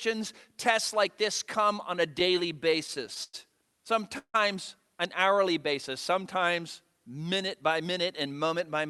Christians, tests like this come on a daily basis, sometimes an hourly basis, sometimes minute by minute and moment by